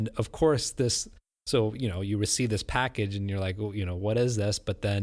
of course, this so, you know, you receive this package and you're like, well, you know, what is this? But then